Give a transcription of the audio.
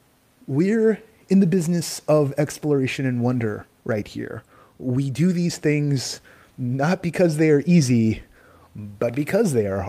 we're in the business of exploration and wonder right here. We do these things not because they are easy, but because they are